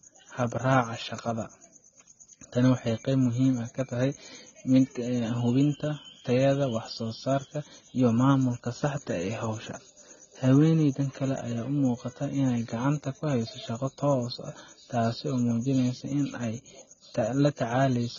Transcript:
habraaca shaqada. Tani waa qayb muhiim ah oo ka mid ah hubinta tayada wax soo saarka iyo maamulka saxda ah ee hawsha. Haweeneyda kale waxay muuqataa inay gacanta ku hayso shaqo toos ah, taasoo muujinaysa in ay la tacaaleyso